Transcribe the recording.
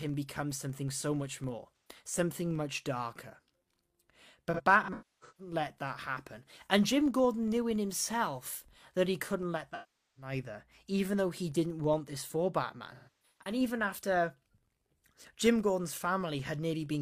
him become something so much more, something much darker. But Batman couldn't let that happen. And Jim Gordon knew in himself that he couldn't let either, even though he didn't want this for Batman. And even after Jim Gordon's family had nearly been